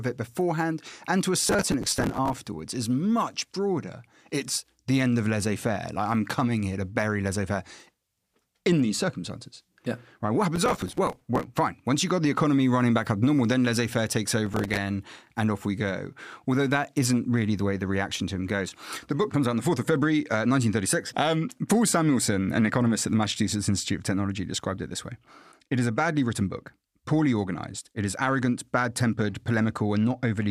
of it beforehand and to a certain extent afterwards, is much broader. It's the end of laissez faire. Like, I'm coming here to bury laissez faire in these circumstances. Yeah. Right. What happens afterwards? Well, well, fine. Once you've got the economy running back up normal, then laissez faire takes over again and off we go. Although that isn't really the way the reaction to him goes. The book comes out on the 4th of February, uh, 1936. Um, Paul Samuelson, an economist at the Massachusetts Institute of Technology, described it this way It is a badly written book poorly organised. It is arrogant, bad tempered, polemical, and not overly